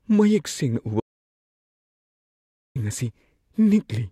ꯃꯌꯦꯛ ꯁꯦꯡꯅ ꯎꯕ ꯈꯨꯠꯁꯤꯡ ꯑꯁꯤ ꯅꯤꯛꯂꯤ꯫